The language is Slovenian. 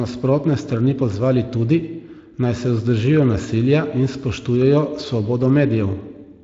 nasprotne strani pozvali tudi, naj se vzdržijo nasilja in spoštujejo svobodo medijev.